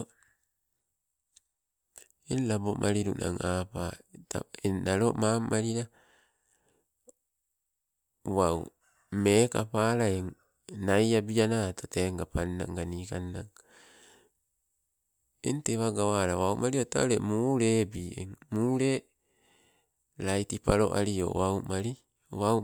Eng labomalilunang apa, eng nalo mam malila, wau mekapala eng nai abianato, teng nga panna nga nikang na nga. Eng tewa gawola wau mali oteule mulebi eng. Mule laity palo alio wau mali, wau